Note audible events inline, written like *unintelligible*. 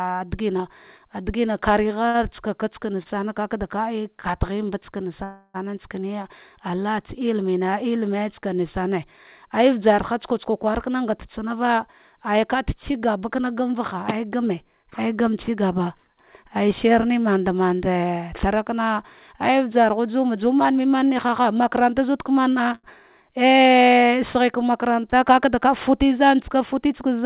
ah dagina ah dagina kare gha rtsakaka ke katagheme tsauana bama tsamasam tsaiya ah laatitsa ilime, ilime tsame some ajavajan tsanava cigaba koma gami vaga ay game ay game tsigaba aishire mandamanda aithara kana ei vjarghu duwama mane haha, makarata zude *unintelligible* *hesitation* saghakan makaranta kakafate zamu tsaka fatatsa